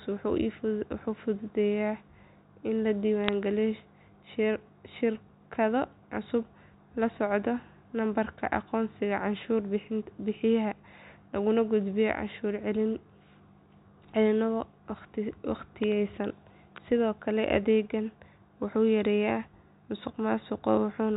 wuxuu fududeeyaa in la diiwaangeliyo shirkado cusub, la codsado nambarka aqoonsiga canshuur bixiyaha, laguna gudbiyo canshuur celinno waqtiyeysan. Sidoo kale, adeeggan wuxuu yareeyaa musuqmaasuqa wuxuuna